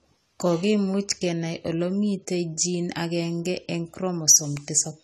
Kokimuch kenai ole miten gene agenge eng' chromosome 7